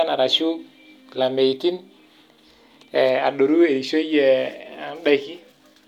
ashu lameitin adolu eishoi oo ndaiki